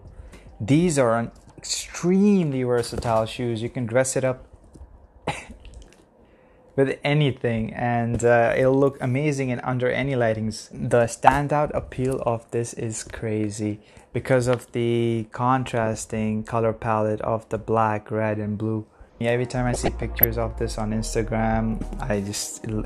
These are an extremely versatile shoes. You can dress it up with anything and uh, it'll look amazing in under any lightings. The standout appeal of this is crazy because of the contrasting color palette of the black, red and blue every time i see pictures of this on instagram i just